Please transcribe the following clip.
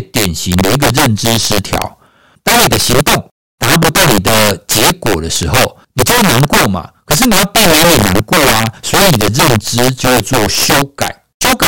典型的一个认知失调。当你的行动达不到你的结果的时候，你就会难过嘛。可是你要避免你难过啊，所以你的认知就会做修改，修改